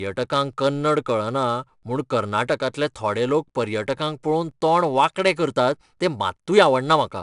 पर्यटकांक कन्नड कळना म्हूण कर्नाटकांतले थोडे लोक पर्यटकांक पळोवन तोंड वांकडे करतात तें मात्तूय आवडना म्हाका.